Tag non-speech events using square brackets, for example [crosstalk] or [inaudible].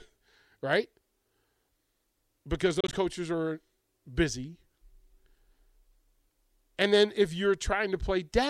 [laughs] right? Because those coaches are busy. And then if you're trying to play